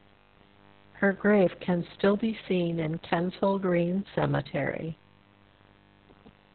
Her grave can still be seen in Kensal Green Cemetery.